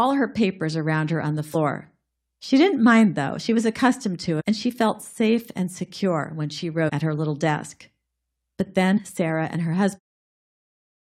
all her papers around her on the floor. She didn't mind, though. She was accustomed to and she felt safe and secure when she wrote at her little desk. But then Sarah and her husband moved into a bigger